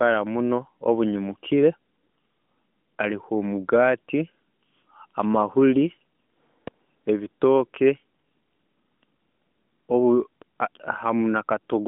muno obu nyimukire, haroho omugaati, amahuri, ebitooke nakatogo